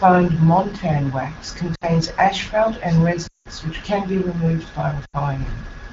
montan wax contains asphalt and resins, which can be removed by refining.